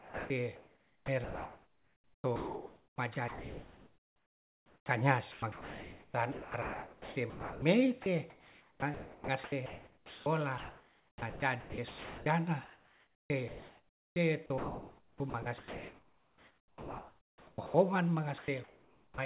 te'e mera to majadi kanyas mangase tan ara kite mamei te mangase sekolah na jadi sarjana te teto ku mangase ohoan mangase